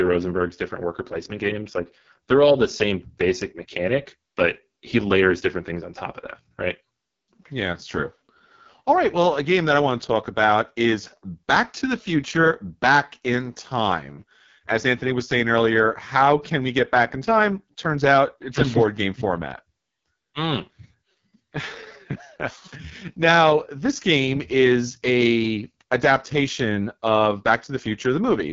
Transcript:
Rosenberg's different worker placement games, like they're all the same basic mechanic, but he layers different things on top of that, right? Yeah, it's true. All right. Well, a game that I want to talk about is Back to the Future, Back in Time. As Anthony was saying earlier, how can we get back in time? Turns out it's in board game format. Mm. now, this game is a adaptation of Back to the Future the movie.